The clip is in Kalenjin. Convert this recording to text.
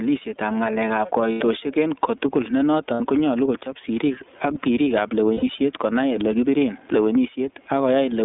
chigilisietab ngalekab koitosiek en kotugul, nenoton ko nyolu kochob sirik ab birikab lewenisiet, konai ele kibiren lewenisiet ak koyai